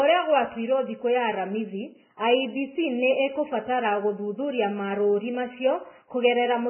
ũrĩa gwatuirwo thikũ ya aramithi , IEBC nĩ ĩkũbatara gũthuthuria marũũri macio kũgerera